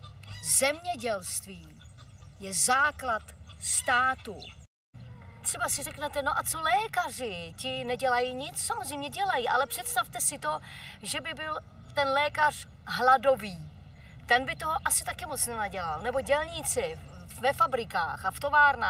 zemědělství je základ státu. Třeba si řeknete, no a co lékaři, ti nedělají nic? Samozřejmě dělají, ale představte si to, že by byl ten lékař hladový. Ten by toho asi taky moc nenadělal. Nebo dělníci ve fabrikách a v továrnách,